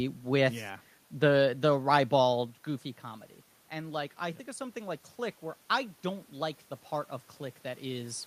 with yeah. the the ribald goofy comedy. And like I yeah. think of something like Click where I don't like the part of Click that is